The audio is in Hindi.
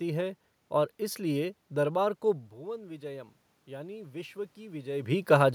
है और इसलिए दरबार को भुवन विजयम यानि विश्व की विजय भी कहा